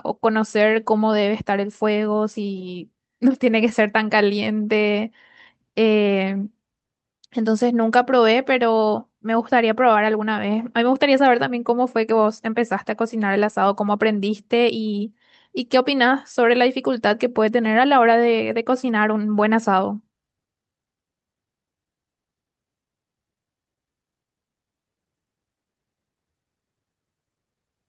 o conocer cómo debe estar el fuego, si no tiene que ser tan caliente. Eh, entonces nunca probé, pero me gustaría probar alguna vez. A mí me gustaría saber también cómo fue que vos empezaste a cocinar el asado, cómo aprendiste y, y qué opinás sobre la dificultad que puede tener a la hora de, de cocinar un buen asado.